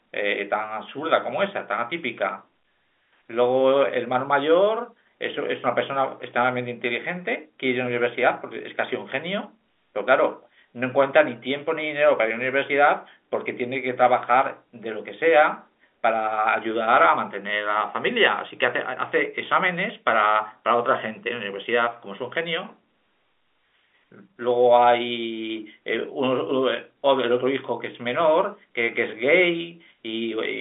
eh, tan absurda como esa, tan atípica. Luego, el hermano mayor es, es una persona extremadamente inteligente, quiere ir a la universidad porque es casi un genio, pero claro, no encuentra ni tiempo ni dinero para ir a la universidad porque tiene que trabajar de lo que sea para ayudar a mantener a la familia. Así que hace, hace exámenes para, para otra gente en la universidad, como es un genio. Luego hay eh, unos- eh, o- el otro hijo que es menor, que, que es gay, y,